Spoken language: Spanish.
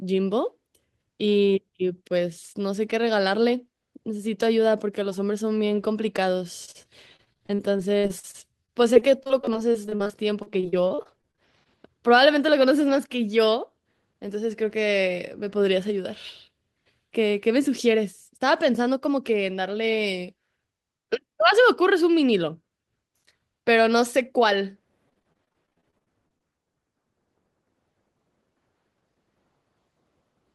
Jimbo y, y, pues no sé qué regalarle. Necesito ayuda porque los hombres son bien complicados. Entonces, pues sé que tú lo conoces de más tiempo que yo. Probablemente lo conoces más que yo. Entonces creo que me podrías ayudar. ¿Qué, qué me sugieres? Estaba pensando como que en darle... Lo más que se me ocurre es un vinilo, pero no sé cuál.